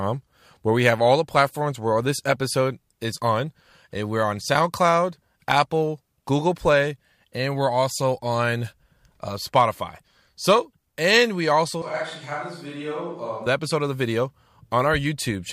where we have all the platforms where this episode is on. And we're on SoundCloud, Apple, Google Play, and we're also on uh, Spotify. So, and we also actually have this video, um, the episode of the video, on our YouTube